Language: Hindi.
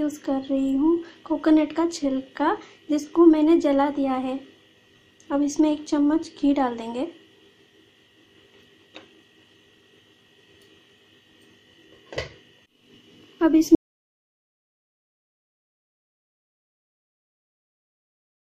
यूज़ कर रही हूँ कोकोनट का छिलका जिसको मैंने जला दिया है अब इसमें एक चम्मच घी डाल देंगे अब इसमें